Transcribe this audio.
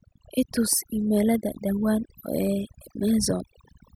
itusi iimalyada dhawaan ee amazon